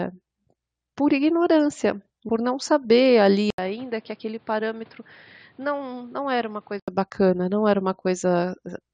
por ignorância, por não saber ali ainda que aquele parâmetro não, não era uma coisa bacana, não era uma coisa eh,